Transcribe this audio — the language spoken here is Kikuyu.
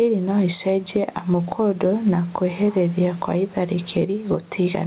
Ndariri noicenjie amu kũndũ na kwĩhĩrĩria kwa itharĩkĩra nĩgũtigaine